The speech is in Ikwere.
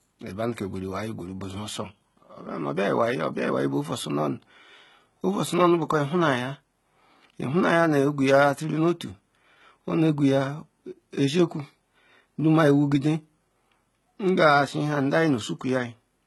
bada kogweru iwai gweru bezi osor ouu ososna bu kesr ihuraya ihinaya mgwega oziri notu omegweya ezi okwu numa iwugide nga asihre nda nu sukrouhia